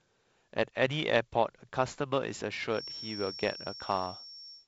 at any airport a customer is assured he will get a car